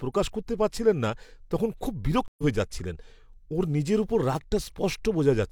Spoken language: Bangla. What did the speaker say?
প্রকাশ করতে পারছিলেন না তখন খুব বিরক্ত হয়ে যাচ্ছিলেন। ওঁর নিজের ওপর রাগটা স্পষ্ট বোঝা